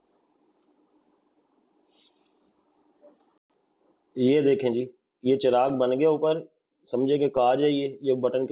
ये देखें जी ये चिराग बन गया ऊपर समझे कि काज है ये ये बटन के